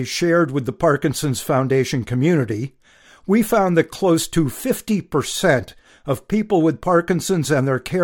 shared with the Parkinson's Foundation community, we found that close to 50% of people with Parkinson's and their care